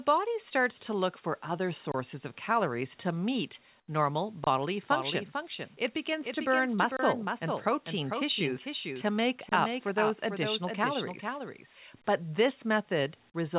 body starts to look for other sources of calories to meet normal bodily function. It begins to burn muscle and protein tissues to make up for those additional calories. But this method results